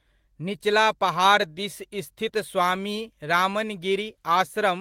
निचला पहाड़ दिस स्थित स्वामी रामनगिरी आश्रम,